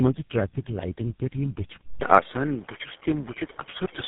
منز ٹریفک لایٹن پیٹھ یم بیچھوٕنۍ چھ آسان، بہ چھُس تم وچھِتھ افسردہ